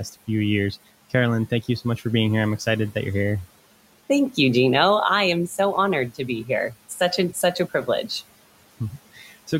few years. Karolyn, thank you so much for being here. I'm excited that you're here. Thank you, Gino. I am so honored to be here. Such a such a privilege. so,